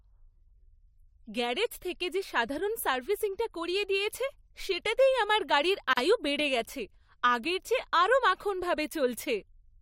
Garage থেকে যে সাধারণ সার্ভিসিংটা করিয়ে দিয়েছে সেটাতেই আমার গাড়ির আয়ু বেড়ে গেছে, আগের চেয়ে আরও মাখনভাবে চলছে।